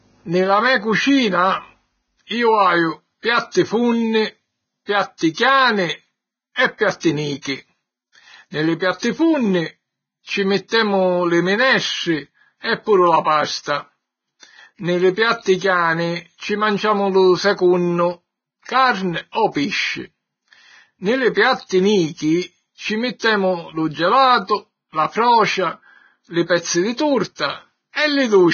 Nni la me cucina iu haju: piatti funni, piatti chiani e piatti nichi. Nni li piatti funni ci mittemu li minestri e puru la pasta. Nni li piatti chiani ci manciamu lu secunnu (carni o pisci). Nni li piatti nichi ci mittemu lu gelatu, la frocia, li pezzi di turta e li duci